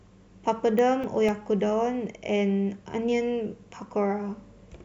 Papadum Oyakodon and Onion Pakora